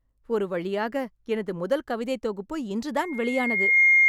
ஒரு வழியாக எனது முதல் கவிதைத் தொகுப்பு இன்று தான் வெளியானது.